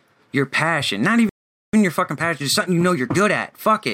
Your passion, not even your fucking passion, just something you know you're good at. Fuck it.